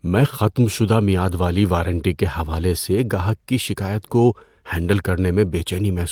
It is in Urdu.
میں ختم شدہ میعاد والی وارنٹی کے حوالے سے گاہک کی شکایت کو ہینڈل کرنے میں بے چینی محسوس